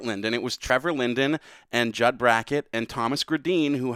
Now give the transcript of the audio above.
and it was Trevor Linden and Judd Brackett and Thomas Gradin who